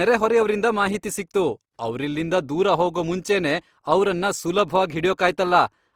ನೆರೆಹೊರೆಯವ್ರಿಂದ ಮಾಹಿತಿ ಸಿಕ್ತು, ಅವ್ರಿಲ್ಲಿಂದ ದೂರ ಹೋಗೋ ಮುಂಚೆನೇ ಅವ್ರನ್ನ ಸುಲಭ್ವಾಗ್ ಹಿಡ್ಯೋಕಾಯ್ತಲ,